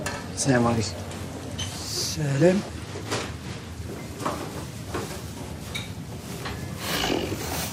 السلام